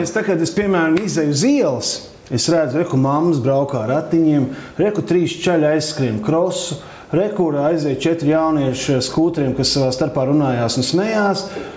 tagad es, piemēram, izēju uz ielas, es redzu, reku mammas braukā ar ratiņiem, reku trīs čaļi aizskrien krosu. Rekurā aizēja četri jaunieši ar skūtriem, kas savā starpā runājās un smējās.